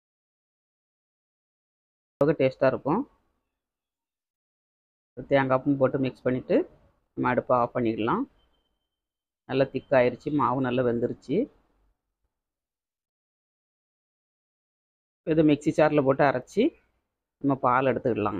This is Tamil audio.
அளவுக்கு டேஸ்ட்டாக இருக்கும் உப்பும் போட்டு மிக்ஸ் பண்ணிவிட்டு நம்ம அடுப்பை ஆஃப் பண்ணிக்கலாம் நல்லா திக்காயிருச்சு மாவு நல்லா வெந்துருச்சு இது மிக்சி சாரில் போட்டு அரைச்சி நம்ம பால் எடுத்துக்கிடலாங்க